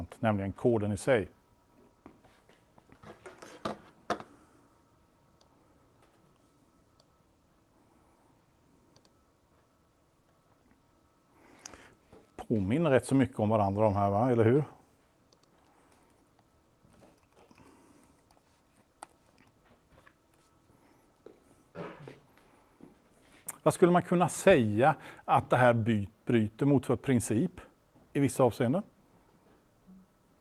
nämligen koden i sig. Påminner rätt så mycket om varandra de här, va? eller hur? Vad skulle man kunna säga att det här by, bryter mot för princip i vissa avseenden?